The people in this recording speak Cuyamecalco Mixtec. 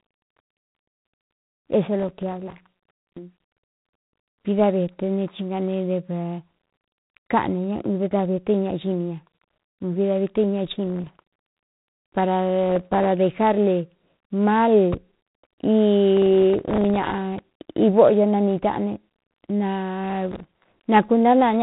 é solokiabla vi da vete ne hi nga ne d káꞌne ñá ɨve da vete ña cini ña n vi da vete ña cini ña para dē jár le mal ɨn ñaꞌ ivóꞌo yo nanii taꞌan ne nna kuntáánaꞌa ñá